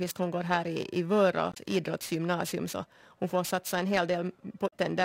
hon går här i, i Vörås idrottsgymnasium, så hon får satsa en hel del på idrotten